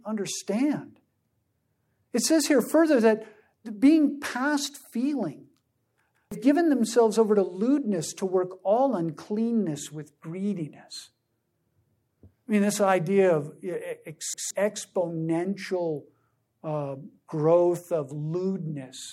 understand. It says here further that being past feeling, They've given themselves over to lewdness to work all uncleanness with greediness. I mean, this idea of ex- exponential uh, growth of lewdness.